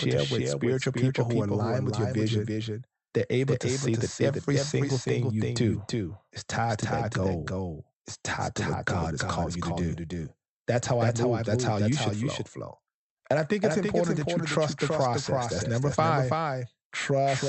to share with spiritual people who align with your vision, they're able to see that every single thing you do is tied to that goal, it's tied to what God has called you to do. That's how I move. That's how you should flow. And I think it's important that you trust the process. That's number five.